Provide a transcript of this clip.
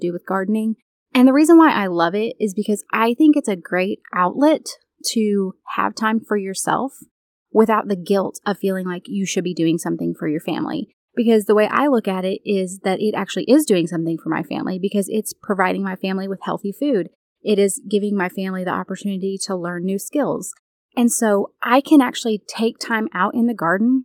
do with gardening? And the reason why I love it is because I think it's a great outlet to have time for yourself without the guilt of feeling like you should be doing something for your family. Because the way I look at it is that it actually is doing something for my family because it's providing my family with healthy food, it is giving my family the opportunity to learn new skills. And so I can actually take time out in the garden